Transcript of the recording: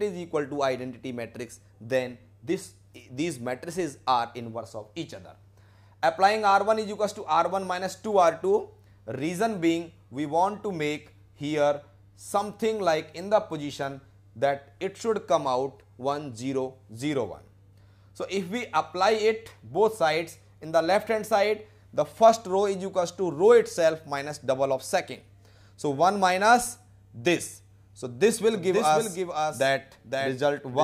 is equal to identity matrix then this these matrices are inverse of each other. Applying R1 is equals to R1 minus 2R2. Reason being we want to make here something like in the position that it should come out 1 0 0 1. So if we apply it both sides in the left hand side the first row is equals to row itself minus double of second. So 1 minus this. So this will give us that result